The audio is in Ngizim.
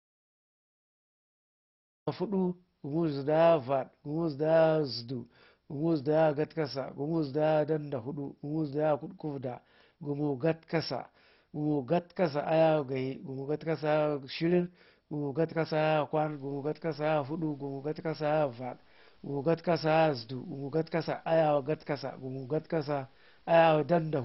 fudu, gumu zudu ayawo gatkasa, gumu zudu ayawo dandafudu, gumu zudu ayawo kutkuvida, gumu gatkasa, gumu gatkasa ayawo gayi, gumu gatkasa ayawo shirin, gumu gatkasa ayawo kwan, gumu gatkasa ayawo fudu, gumu gatkasa ayawo vad, gumu gatkasa ayawo zudu, gumu gatkasa ayawo katkasa, gumu gatkasa ayawo dandafudu,